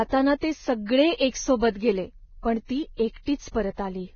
जाताना ते सगळे एकसोबत गेले, पण ती एकटीच परत आली.